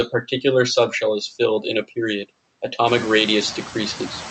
a particular subshell is filled in a period, atomic radius decreases.